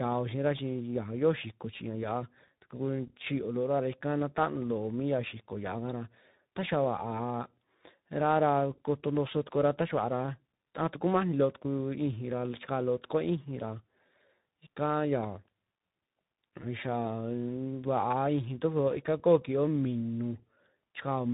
xi'ira chi ya yo'o xikoo chiñaa yia'a, taku chiiyo loora ra tanuu loo mi ya xiiko yia'a kara ta'a xaa va'ara ra kotoo ntoso tukuora, taa xaa vaara a taa kumani loo tuku ixii ra chikaa loo tukuo ixii ra ika yaa vaa ixii tufio, ika ko'o kiio minuu, chikao